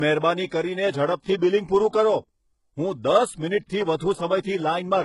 મહેરબાની કરીને ઝડપથી બિલિંગ પૂરું કરો! હું દસ મિનિટથી વધુ સમયથી લાઇનમાં